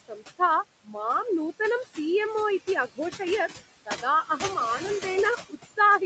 संस्था मां नूतनं सि.एम्.ओ. इति अघोषयत् तदा अहम् आनन्देन उत्साहितः